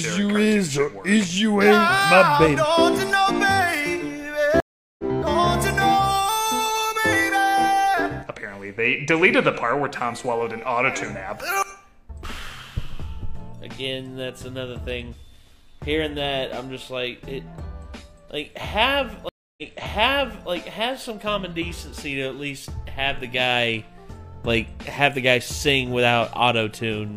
and Jerry you is, would work. Is you ain't my baby. Don't you know, baby. Don't you know, baby. Apparently, they deleted the part where Tom swallowed an autotune app in. That's another thing. Hearing that, I'm just like it. Like have like have some common decency to at least have the guy, like have the guy sing without auto tune